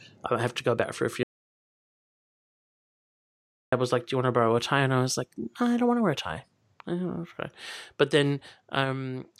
I have to go back for a funeral, dad was like, "Do you want to borrow a tie?" And I was like, "I don't want to wear a tie." But then, um,